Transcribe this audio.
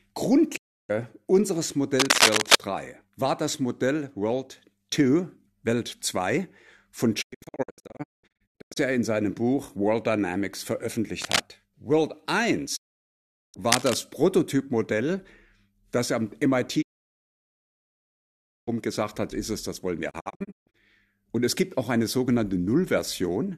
Grundlage unseres Modells Welt 3 war das Modell World 2, Welt 2 von Jay Forrester, das er in seinem Buch World Dynamics veröffentlicht hat. World 1 war das Prototypmodell, das am MIT Fromm gesagt hat, ist es, das wollen wir haben. Und es gibt auch eine sogenannte Nullversion